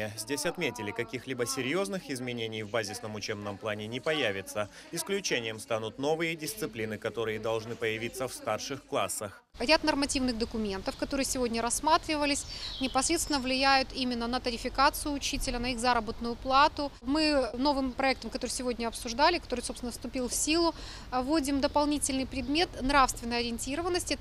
Здесь отметили, каких-либо серьезных изменений в базисном учебном плане не появится. Исключением станут новые дисциплины, которые должны появиться в старших классах. Ряд нормативных документов, которые сегодня рассматривались, непосредственно влияют именно на тарификацию учителя, на их заработную плату. Мы новым проектом, который сегодня обсуждали, который, собственно, вступил в силу, вводим дополнительный предмет нравственной ориентированности. Это